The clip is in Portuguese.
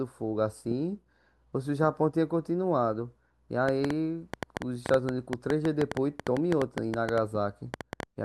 o fogo assim, ou se o Japão tinha continuado. E aí, os Estados Unidos, com três dias depois, tome outra em Nagasaki. E